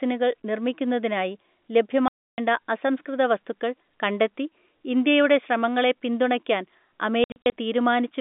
വാക്സിനുകൾ നിർമ്മിക്കുന്നതിനായി ലഭ്യമാക്കേണ്ട അസംസ്കൃത വസ്തുക്കൾ കണ്ടെത്തി ഇന്ത്യയുടെ ശ്രമങ്ങളെ പിന്തുണയ്ക്കാൻ അമേരിക്ക തീരുമാനിച്ചുവെന്ന്